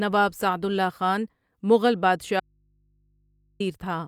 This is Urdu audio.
نواب سعد اللہ خان مغل بادشاہ وزیر تھا ۔